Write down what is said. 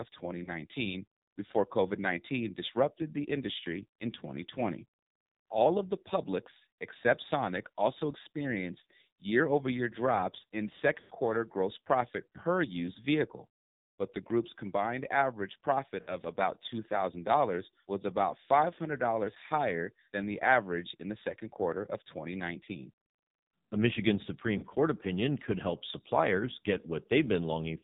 of 2019 before COVID 19 disrupted the industry in 2020 all of the publics except Sonic also experienced year over year drops in second quarter gross profit per used vehicle. But the group's combined average profit of about $2,000 was about $500 higher than the average in the second quarter of 2019. A Michigan Supreme Court opinion could help suppliers get what they've been longing